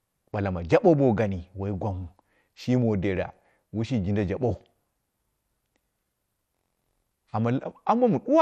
ɓalama jaɓo bo gani wai gwang wu, shi mu dera washi jinda jaɓou, amma ambo mu duwa,